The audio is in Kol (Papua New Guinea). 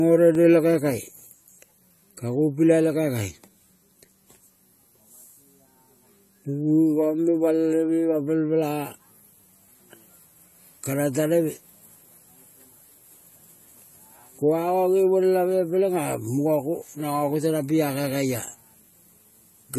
ngo ere le kekeia. Kango pilai le kaikai, tungulu mame balveme ma el mela tanang teneme. Ko angange bonela me pelenga mungako nangako tenang pia kaikai-a,